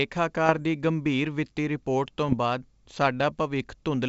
ਲੇਖਾਕਾਰ ਦੀ ਗੰਭੀਰ ਵਿੱਤੀ ਰਿਪੋਰਟ ਤੋਂ ਬਾਅਦ ਸਾਡਾ ਭਵਿੱਖ ਧੁੰਦਲਾ